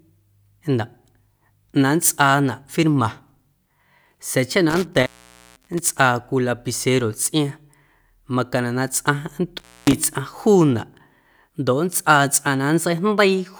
nnaꞌ, na nntsꞌaanaꞌ firma sa̱a̱ chaꞌ na nntsꞌaa cwii lapicero tsꞌiaaⁿ macaⁿnaꞌ na tsꞌaⁿ nntꞌuii tsꞌaⁿ juunaꞌ ndoꞌ nntsꞌaa tsꞌaⁿ na nntseijndeii